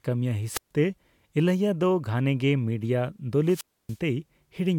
ᱠᱟᱹᱢᱤᱭᱟᱹ ᱦᱤᱥᱟᱹᱵᱛᱮ, ᱤᱞᱟᱭᱭᱟ ᱫᱚ ᱜᱷᱟᱱᱮ ᱜᱮ ᱢᱤᱰᱤᱭᱟ ᱫᱚᱞᱤᱛ ᱢᱮᱱᱛᱮᱭ ᱦᱤᱲᱤᱧ